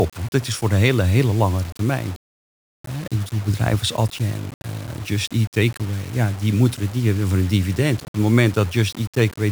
stoppen. Want dit is voor de hele, hele langere termijn. ik bedoel, bedrijven als Adyen, Just Eat Takeaway, ja, die moeten het niet hebben voor een dividend. Op het moment dat Just Eat Takeaway